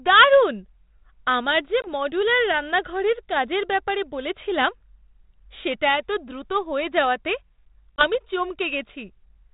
দারুণ! আমার যে মডুলার রান্নাঘরের কাজের ব্যাপারে বলেছিলাম, সেটা এতো দ্রুত হয়ে যাওয়াতে আমি চমকে গেছি!